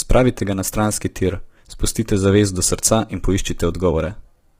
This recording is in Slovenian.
Spravite ga na stranski tir, spustite zavest do srca in poiščite odgovore.